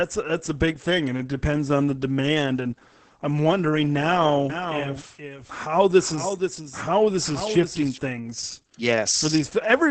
that's that's a big thing, and it depends on the demand. And I'm wondering now if how this is how this is shifting things. Yes. For these every